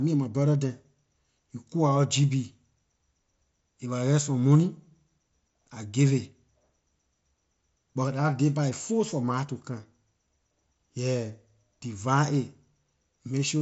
me and my brother dem you cook our gb if I geh some money I give it, buh dah day par aay force for mah to come, yeah, divide it, make sure